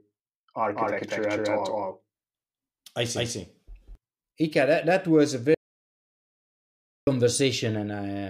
architecture at all. I see. Iikka, that, that was a very, conversation, and I, uh,